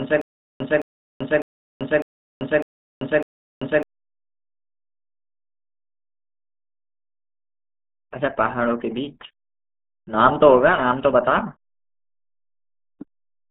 अच्छा पहाड़ों के बीच नाम तो होगा नाम तो बता